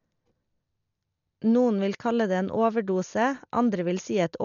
Noen vil kalle det en overdose, andre vil si et